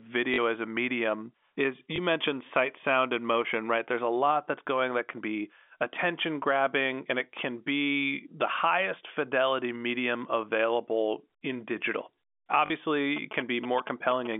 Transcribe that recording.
video as a medium is you mentioned sight, sound, and motion, right? There's a lot that's going that can be attention grabbing and it can be the highest fidelity medium available in digital. Obviously, can be more compelling and